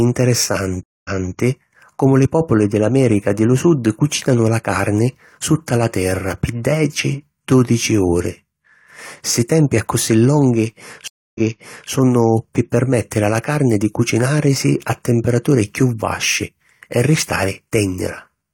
interessanti comu li pòpuli di l’Amèrica di lu Sud cucìnanu la carni sutta la terra pi deci - dùdici uri. Ssi tempi accussì longhi sunnu pi permèttiri a la carni di cucinàrisi a temperaturi chiù vasci e ristari tènnira.